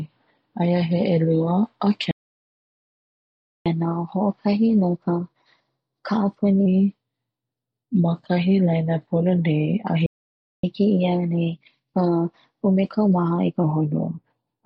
aia he ʻelua akena hoʻokahi no ka kaʻapuni ma kahi laina pololei, a hiki ia nei ka ʻumekaumaha i ka honua,